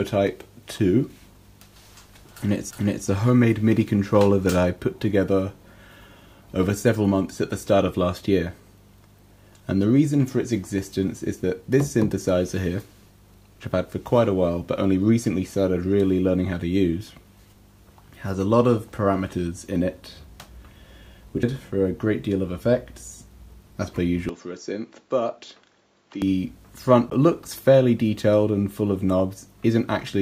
prototype 2 and it's a homemade MIDI controller that I put together over several months at the start of last year. And the reason for its existence is that this synthesizer here, which I've had for quite a while but only recently started really learning how to use, has a lot of parameters in it which adjusted for a great deal of effects as per usual for a synth, but the front it looks fairly detailed and full of knobs, isn't actually